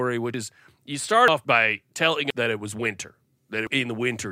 which is you started off by telling that it was winter, that it in the winter